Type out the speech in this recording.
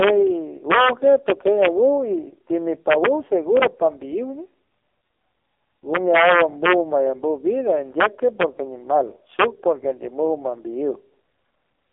ugue, atoquey awil, time paus seguro panbiuminim gumia awua ambu mayambu vida ndeke porque ni mal, shu poruqe ambiu mambiu